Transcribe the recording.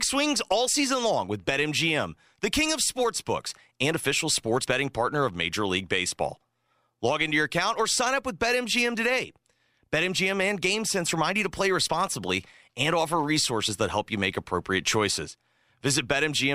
swings all season long with BetMGM, the king of sportsbooks and official sports betting partner of Major League Baseball. Log into your account or sign up with BetMGM today. BetMGM and GameSense remind you to play responsibly and offer resources that help you make appropriate choices. Visit